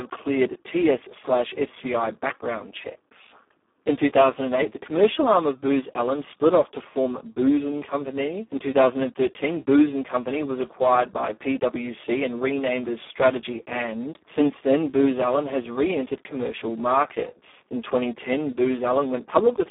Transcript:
cleared TS/SCI background checks. In 2008, the commercial arm of Booz Allen split off to form Booz & Company. In 2013, Booz & Company was acquired by PwC and renamed as Strategy and. Since then, Booz Allen has re-entered commercial markets. In 2010, Booz Allen went public with